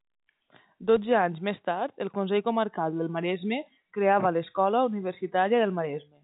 Dotze anys més tard el Consell Comarcal del Maresme creava l’Escola Universitària del Maresme.